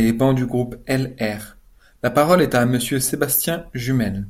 les bancs du groupe LR.) La parole est à Monsieur Sébastien Jumel.